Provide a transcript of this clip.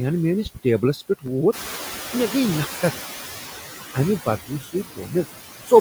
کھین میٲنس ٹیبلس پیٹھ ووت، مےٚ گٔیۍ نفرت۔ امہ بدبو سۭتۍ گوٚو مےٚ ژوٚپ